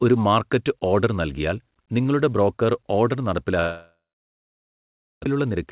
ഒരു market order നൽകിയാൽ, നിങ്ങളുടെ ബ്രോക്കർ ഓഡർ നടപ്പിലാക്കുമ്പോൾ നിലവിലുള്ള നിരക്കിൽ